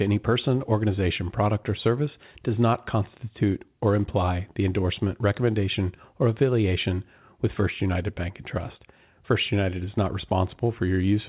any person, organization, product, or service does not constitute or imply the endorsement, recommendation, or affiliation with First United Bank and Trust. First United is not responsible for your use